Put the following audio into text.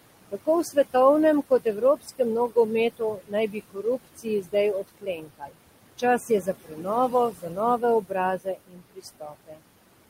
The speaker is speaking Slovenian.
Tako v svetovnem kot evropskem nogometu naj bi korupciji zdaj odklenkalo, čas je za prenovo, za nove obraze in pristope.